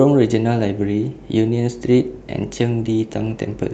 Regional Library Union Street and Qing De Tang Temple